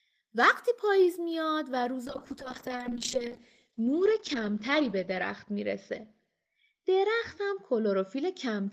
وقتی پاییز میاد و روزا کوتاهتر میشه نور کمتری به درخت میرسه. درخت هم کلوروفیل کمتری